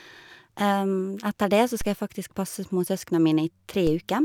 Etter det så skal jeg faktisk passe småsøskena mine i tre uker.